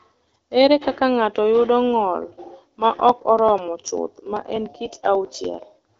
Ere kaka ng’ato yudo ng’ol ma ok oromo chuth ma en kit 6?